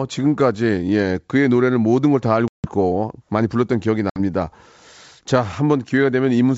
지금까지 예 그의 노래를 모든 걸 다 알고 있고 많이 불렀던 기억이 납니다. 자 한번 기회가 되면 이문세